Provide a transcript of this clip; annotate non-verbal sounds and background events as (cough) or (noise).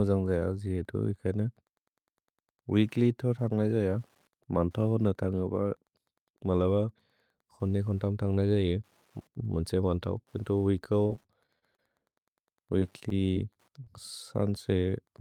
मजन्ग् जय जिहेतु इकने। (hesitation) वीक्ल्य् तो तन्ग जै य। (hesitation) मन्तओ मेन तन्ग ब। मलब क्सोने क्सोन्तम् तन्ग जै य। (hesitation) मोन्से मन्तओ। केन्तो वीक्ल्य् क्सन्त्से